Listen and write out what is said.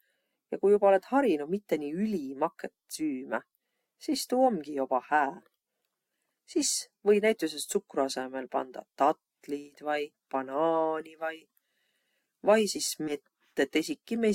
Ja ku joba olõt harinu mitte nii ülimakõt süümä, sis tuu omgi joba hää. Sis või näütüses tsukru asõmõl pandaq datliid vai banaani vai vai sis mett. Et esiki mesi